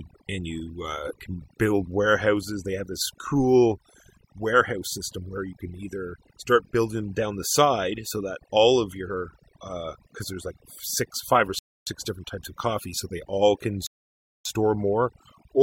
and you uh, can build warehouses warehouses. They have this cool warehouse system where you can either start building down the side so that all of your because uh, there's like six, five or six different types of coffee, so they all can store more,